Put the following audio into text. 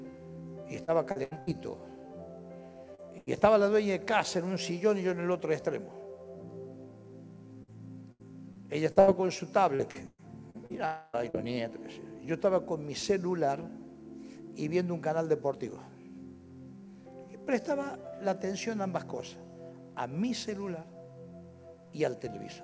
Y estaba calentito. Y estaba la dueña de casa en un sillón y yo en el otro extremo ella estaba con su tablet, mirando ahí los nietos. Yo estaba con mi celular y viendo un canal deportivo. Y prestaba la atención a ambas cosas, a mi celular y al televisor.